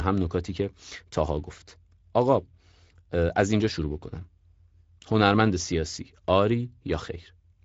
هم نکاتی که تاها گفت آقا از اینجا شروع بکنم هنرمند سیاسی آری یا خیر